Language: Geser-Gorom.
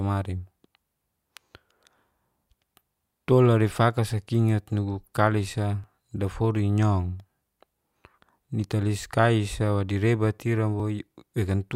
atamarin. Tola rifaka sakingat nugu kalisa daforin'i nyong nitalis kai'so direbat ira woi wekan